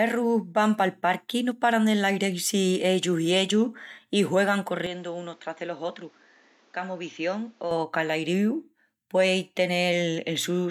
perrus van pal parqui no paran de lairal-si ellus i ellus i juegan corriendu unus trás delos otrus. Ca movición o ca lairíu puei tenel el su